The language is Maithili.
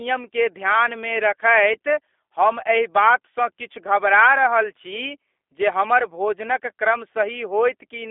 संयमकेँ ध्यानमे रखैत हम एहि बातसँ किछु घबरा रहल छी जे हमर भोजनक क्रम सही होयत कि